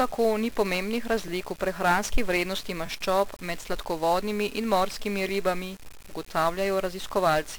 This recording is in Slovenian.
tako ni pomembnih razlik v prehranski vrednosti maščob med sladkovodnimi in morskimi ribami, ugotavljajo raziskovalci.